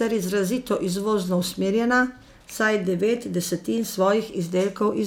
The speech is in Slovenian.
izrazito izvozno usmerjena, saj devet desetin svojih izdelkov